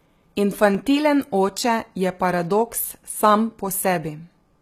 Infantilen oče je paradoks sam po sebi.